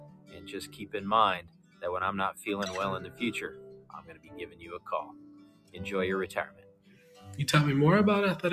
and just keep in mind that when I'm not feeling well in the future, I'm going to be giving you a call. Enjoy your retirement. You taught me more about athletic